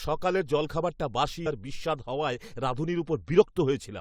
সকালের জলখাবারটা বাসি আর বিস্বাদ হওয়ায় রাঁধুনীর ওপর বিরক্ত হয়েছিলাম।